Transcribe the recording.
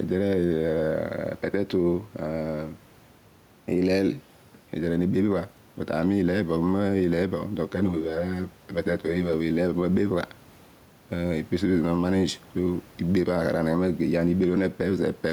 ede aroiy ilel. Ami ilebo po obho ami nabebh gha. ibebh ekar emeghe mageiyi nepel